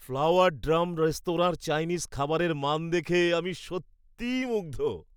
Flower drum রেস্তোরাঁর Chinese খাবারের মান দেখে আমি সত্যিই মুগ্ধ।